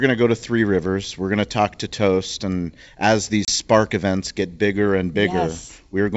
going to go to Three Rivers. We're going to talk to Toast. And as these Spark events get bigger and bigger, yes. we're